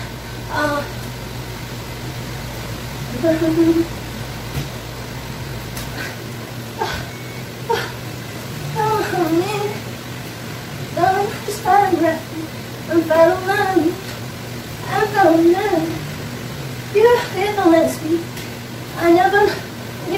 Uh.